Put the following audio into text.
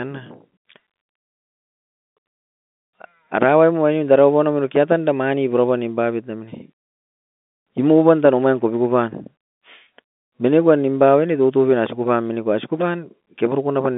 na. Arawa muaini tara wan na mu kiata anda mani purapua nimpanoit namuni, imuban tara omain kopikoban. Mineku animpauini toutouben asikopa miniko. Asikopan, keburukon abanisi